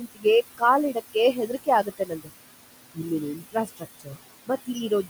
ಕಾಲಿಡಕ್ಕೇ ಹೆದ್ರಿಕೆ ಆಗತ್ತೆ ನಂಗೆ. ಇಲ್ಲಿನ್ ಇನ್ಫ್ರಾಸ್ಟ್ರಕ್ಚರ್ ಮತ್ತೆ ಇಲ್ಲಿರೋ